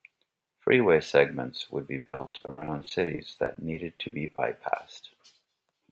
Freeway segments would be built around cities that needed to be bypassed.